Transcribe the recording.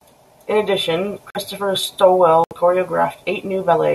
In addition, Christopher Stowell choreographed eight new ballets